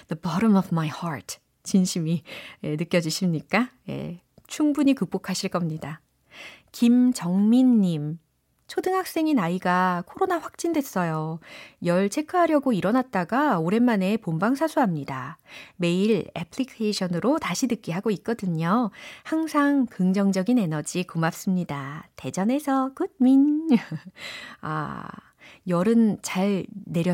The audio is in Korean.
the bottom of my heart. 진심이 예, 느껴지십니까? 예, 충분히 극복하실 겁니다. 김정민님, 초등학생인 아이가 코로나 확진됐어요. 열 체크하려고 일어났다가 오랜만에 본방사수합니다. 매일 애플리케이션으로 다시 듣기 하고 있거든요. 항상 긍정적인 에너지 고맙습니다. 대전에서 굿민. 아, 열은 잘